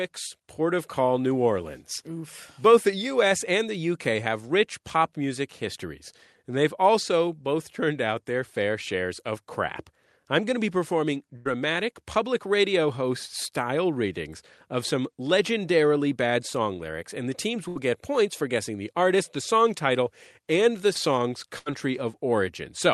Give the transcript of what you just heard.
Lyrics, Port of Call, New Orleans. Oof. Both the US and the UK have rich pop music histories, and they've also both turned out their fair shares of crap. I'm going to be performing dramatic public radio host style readings of some legendarily bad song lyrics, and the teams will get points for guessing the artist, the song title, and the song's country of origin. So,